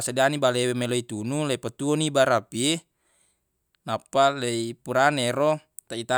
passedia ni bale meloq itunu leipetuwo ni bara api e nappa lei- purana ero ta ittaro